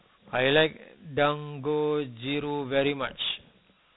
I like Dangojiru very much